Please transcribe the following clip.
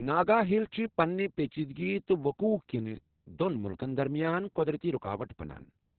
ناگا ہلِ چِھ پَننہِ پیچیدگی تہٕ وقوع كِنہِ دوٛن مُلکَن درمیان قو٘درٔتی رُکاوَٹ بَنان